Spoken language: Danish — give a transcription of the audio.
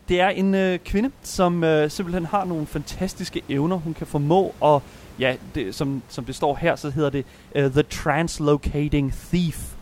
det er en øh, kvinde, som øh, simpelthen har nogle fantastiske evner, hun kan formå, og ja, det, som, som det står her, så hedder det uh, The Translocating Thief.